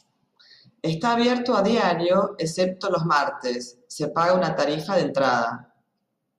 Está abierto a diario excepto los martes, se paga una tarifa de entrada.